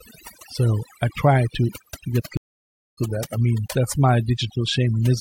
So I try to to get to that. I mean, that's my digital shamanism.